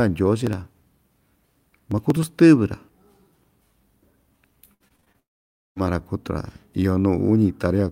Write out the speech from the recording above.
ndyoo chii‑ra makutu stɨvɨ‑ra maa‑ra kutu‑ra iyo nuu uñi taria